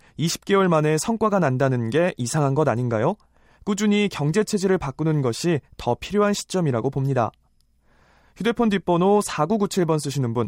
20개월 만에 성과가 난다는 게 이상한 것 아닌가요? 꾸준히 경제 체질을 바꾸는 것이 더 필요한 시점이라고 봅니다. 휴대폰 뒷번호 4997번 쓰시는 분.